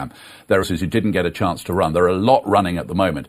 there are horses who didn't get a chance to run. There are a lot running at the moment,